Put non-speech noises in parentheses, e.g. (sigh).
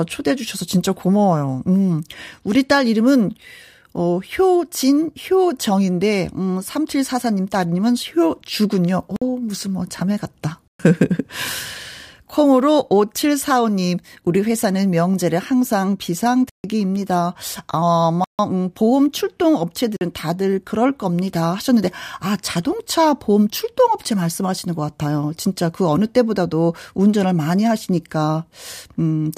초대해주셔서 진짜 고마워요. 음. 우리 딸 이름은 어, 효진, 효정인데, 음, 3744님 딸님은 효주군요. 오, 무슨 뭐 자매 같다. (laughs) 콩으로 5745님, 우리 회사는 명절에 항상 비상대기입니다. 아마, 음, 보험 출동 업체들은 다들 그럴 겁니다. 하셨는데, 아, 자동차 보험 출동 업체 말씀하시는 것 같아요. 진짜 그 어느 때보다도 운전을 많이 하시니까, 음,